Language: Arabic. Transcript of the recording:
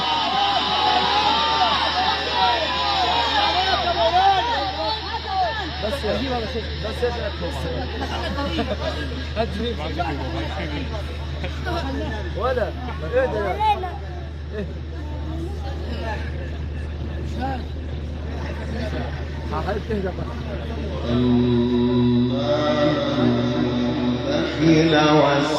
ولا اهدى